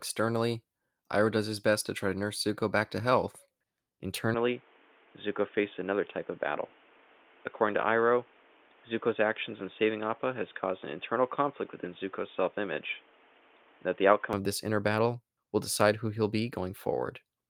externally, Iroh does his best to try to nurse Zuko back to health, internally, Zuko faces another type of battle. According to Iroh, Zuko's actions in saving Appa has caused an internal conflict within Zuko's self image, and that the outcome of this inner battle will decide who he'll be going forward.